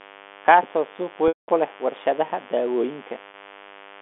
kaasoo suuq weyn ku leh warshadaha dawooyinka.